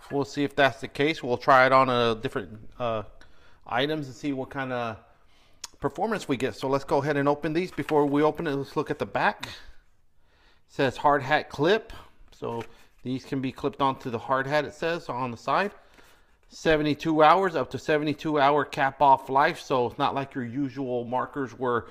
we'll see if that's the case. We'll try it on a different uh, items and see what kind of performance we get. So let's go ahead and open these. Before we open it, let's look at the back. It says hard hat clip. So these can be clipped onto the hard hat, it says, on the side. 72 hours, up to 72 hour cap off life. So it's not like your usual markers where